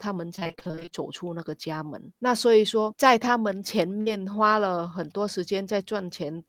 他们才可以走出那个家门。那所以说，在他们前面花了很多时间在赚钱